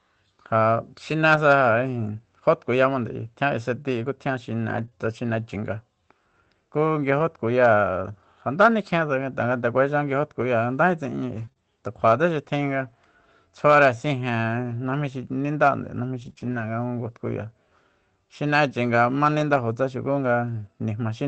Ja xinesa ja ijin jó tkuyamande ayi tjian iseti ku tjian xine tsa xine chinga ku nguiajo tkuyáa ja ndá nikjien tsakaen tanga nde kuacha nguiajó tkuya'e ndaji tsi'inña ayi tu kjua'e tse xi tjin nga tsjuare sijen najmí xi nindá najmi xi chine nga ngungu tkuya xine'e chinga ma nindajo tsa xuku nga nijma